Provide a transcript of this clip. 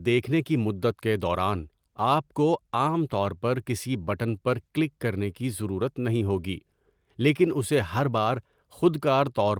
دیکھنے کی مدت کے دوران، آپ کو عام طور پر کسی بٹن پر کلک کرنے کی ضرورت نہیں ہوگی لیکن اسے ہر بار خودکار طور